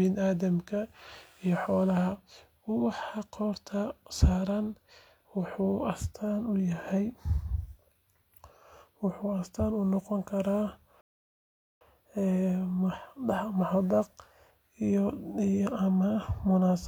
waxa qorta usaran wuxuu astaan unoqon karaa amah manasabad.